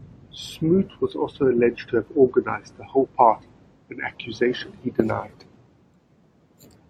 Smoot was also alleged to have organized the whole party, an accusation he denied.